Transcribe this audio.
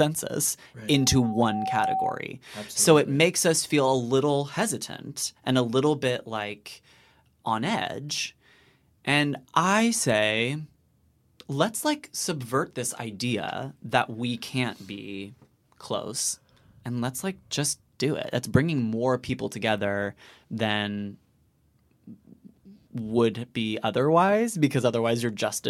consensus right. into one category. Absolutely. So it makes us feel a little hesitant and a little bit like on edge. And I say, let's like subvert this idea that we can't be close and let's like just do it. That's bringing more people together than would be otherwise because otherwise you're just